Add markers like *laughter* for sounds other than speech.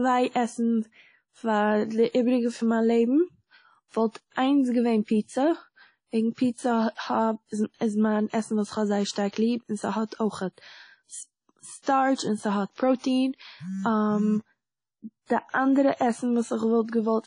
צוויי עסן פאר די איבריגע פון מיין לעבן, וואלט איינס געווען פיצא וועגן פיצא האט- איז מיין עסן וואס איך האב זייער שטארק ליב, און ס'האט אויכ'עט סטארטש און ס'האט פראטאין, *hesitation* די אנדערע עסן וואס איך וואלט געוואלט